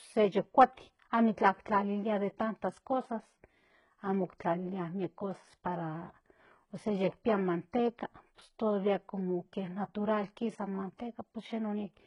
amo amikla tlalilia de tantas cosas amo iktlailiamiek cosas para ósea yikpia manteca pues todavía como natural kisas in manteca pues yi non